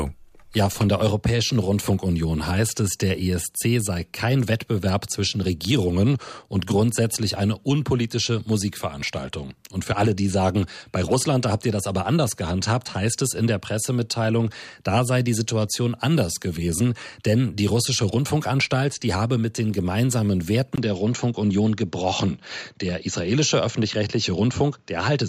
Ja, von der Europäischen Rundfunkunion heißt es, der ESC sei kein Wettbewerb zwischen Regierungen und grundsätzlich eine unpolitische Musikveranstaltung. Und für alle, die sagen, bei Russland, da habt ihr das aber anders gehandhabt, heißt es in der Pressemitteilung, da sei die Situation anders gewesen, denn die russische Rundfunkanstalt, die habe mit den gemeinsamen Werten der Rundfunkunion gebrochen. Der israelische öffentlich-rechtliche Rundfunk, der halte